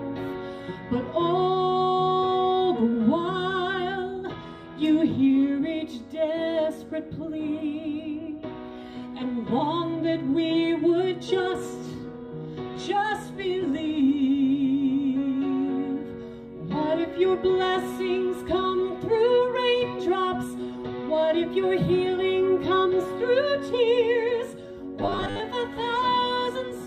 But all the while, you hear each desperate plea and long that we would just, just believe. What if your blessings come through raindrops? What if your healing comes through tears? What if a thousand